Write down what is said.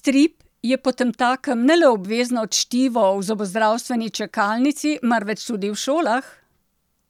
Strip je potemtakem ne le obvezno čtivo v zobozdravstveni čakalnici, marveč tudi v šolah?